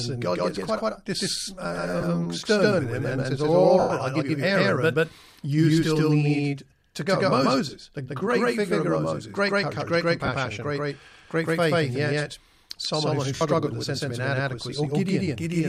And God gets quite dis- uh, um, stern with him and says, oh, All right, I'll give you Aaron, but you still need to go. Moses, the great figure of Moses, great courage, great compassion, great, great faith, and yet someone who struggled with a sense of inadequacy. Or Gideon, Gideon,